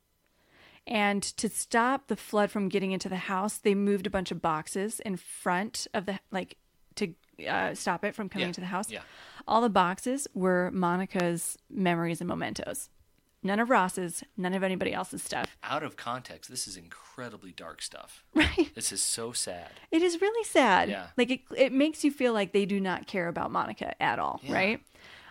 And to stop the flood from getting into the house, they moved a bunch of boxes in front of the, like, to uh, stop it from coming yeah. into the house. Yeah. All the boxes were Monica's memories and mementos. None of Ross's, none of anybody else's stuff. Out of context, this is incredibly dark stuff. Right. This is so sad. It is really sad. Yeah. Like it, it makes you feel like they do not care about Monica at all, yeah. right?